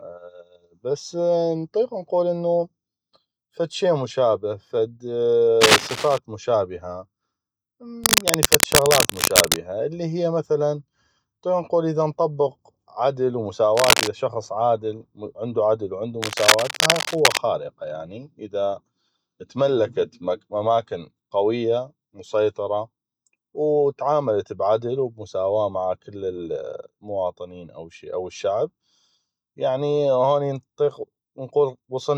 بس نطيق نقول انو فدشي مشابه فد صفات مشابهة يعني فد شغلات مشابهة اللي هي مثلا يعني نطيق نقول إذا نطبق عدل ومساواة إذا شخص عادل عندو عدل وعندو مساواة ف هاي قوة خارقة يعني إذا تملكت اماكن قوية ومسيطرة و تعاملت بعدل وبمساواة مع كل المواطنين وكل الشعب يعني هوني نطيق نقول وصلنا